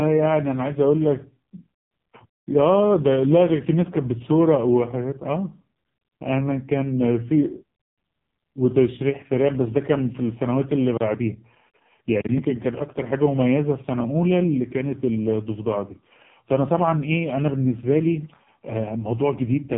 يعني انا عايز اقول لك اه ده لا ده في ناس كانت بتصورة وحاجات اه انا كان في وتشريح فئران بس ده كان في السنوات اللي بعديها يعني يمكن كان اكتر حاجة مميزة في سنة اولى اللي كانت الضفدعة دي فانا طبعا ايه انا بالنسبة لي آه موضوع جديد